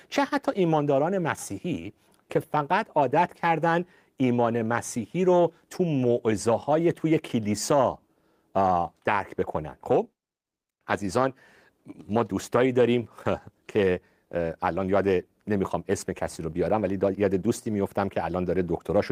چه حتی ایمانداران مسیحی که فقط عادت کردن ایمان مسیحی رو تو معزه های توی کلیسا درک بکنن خب عزیزان ما دوستایی داریم که الان یاد نمیخوام اسم کسی رو بیارم ولی یاد دوستی میفتم که الان داره دکتراشو